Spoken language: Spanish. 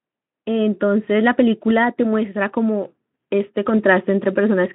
Entonces la película te muestra como este contraste entre personas